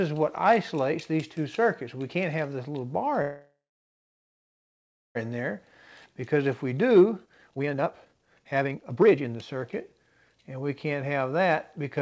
is what isolates these two circuits. We can't have this little bar in there because if we do, we end up having a bridge in the circuit and we can't have that because